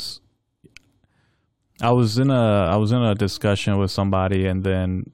was I was in a I was in a discussion with somebody and then